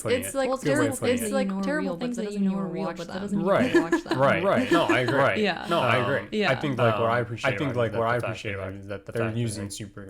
well it's because it's, it's it. like terrible things that you know are real but that doesn't mean you want to watch them right right no i agree yeah um i think like what i appreciate about it is that the fact that like